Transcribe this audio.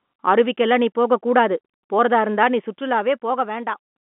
அருவிக்கெல்லாம் நீ போக கூடாது, போறதா இருந்தா நீ சுற்றுலாவே போக வேண்டாம்,